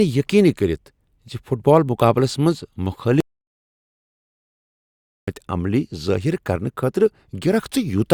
نہٕ یقینٕی کٔرتھ زِ فٹ بال مقابلس منٛز مخٲلف حکمت عملی ظٲہر کرنہٕ خٲطرٕ گِریکھ ژٕ یوتاہ